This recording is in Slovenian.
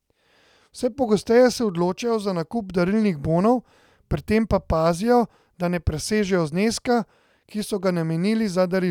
Vse pogosteje se odločajo za nakup darilnih bonov, pri tem pa pazijo, da ne presežejo zneska, ki so ga namenili za